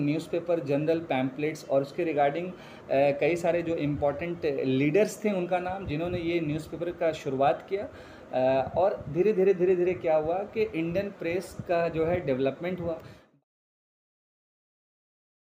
newspaper general pamphlets और उसके regarding कई सारे जो इम्पोर्टेंट लीडर्स थे उनका नाम जिन्होंने ये न्यूज़पेपर का शुरुआत किया और धीरे धीरे धीरे धीरे क्या हुआ कि इंडियन प्रेस का जो है डेवलपमेंट हुआ बाद में जाकर के वर्नाकुरल प्रेस एक्ट आया